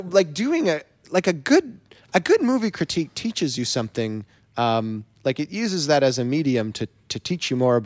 like doing a like a good a good movie critique teaches you something. Um, like it uses that as a medium to to teach you more